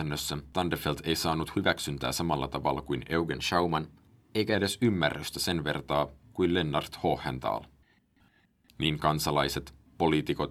Käytännössä Tandefeld ei saanut hyväksyntää samalla tavalla kuin Eugen Schaumann, eikä edes ymmärrystä sen vertaa kuin Lennart Hohenthal. Niin kansalaiset, poliitikot